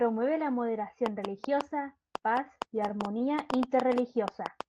Promueve la moderación religiosa, paz y armonía inter-religiosa.